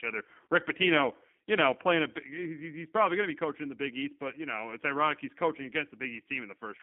other? Rick Pitino, you know, playing a big. He's, he's probably going to be coaching the Big East, but you know, it's ironic he's coaching against the Big East team in the first